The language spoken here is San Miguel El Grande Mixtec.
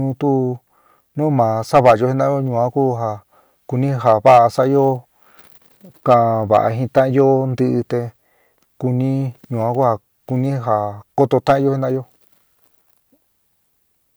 tu nu ma sa'a va'ayo jina'ayo yuan ku ja kuni ja vaá sa'ayo ka'an vaá jin ta'anyo ntɨɨ te kuni yuan kua kuni ja kotó ta'anyo jina'ayo.